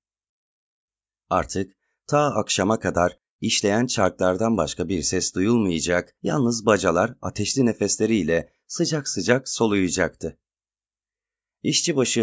Artık ta akşama kadar işleyen çarklardan başka bir ses duyulmayacak, yalnız bacalar ateşli nefesleriyle sıcak sıcak soluyacaktı. İşçibaşı